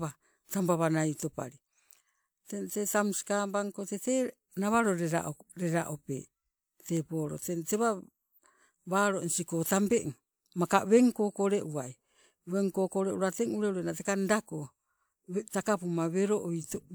tambawa nai otopali, teng tee tam sikabangko tang nawalo lelao lelaope teng tewa walonisigo tambeng maka wengko koleuwai. Wengko koleula teng ule uleina teka nda ko takapuma weloui